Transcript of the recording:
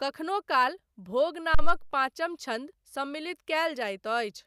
कखनो काल, भोग नामक पाँचम छन्द सम्मिलित कयल जाइत अछि।